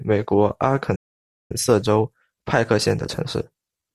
美国阿肯色州派克县的城市。